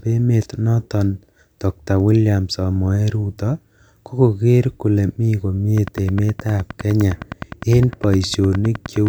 emet noton Doctor William Samoe Ruto kokoker kole mi komie emetab Kenya en boisionik cheu